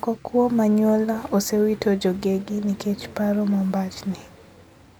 kuom anyuola osewito jogegi nikech paro mombachni (neko).